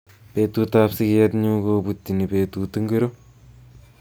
Betutab sigetnyu kobutini betut ingiro